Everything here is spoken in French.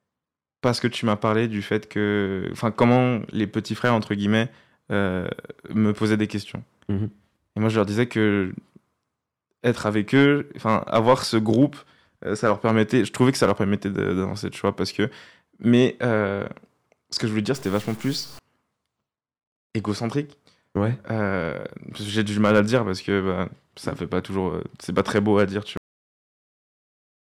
parce que tu m'as parlé du fait que. Enfin, comment les petits frères, entre guillemets, euh, me posaient des questions. Mhm. Et moi je leur disais que être avec eux, enfin, avoir ce groupe, ça leur permettait. Je trouvais que ça leur permettait d'avancer de choix parce que. Mais ce que je voulais dire, c'était vachement plus égocentrique Ouais. Euh, j'ai du mal à le dire parce que bah, ça fait pas toujours. C'est pas très beau à dire, tu